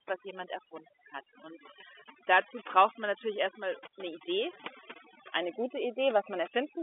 was jemand erfunden hat. Und dazu braucht man natürlich erstmal eine Idee, eine gute Idee, was man erfinden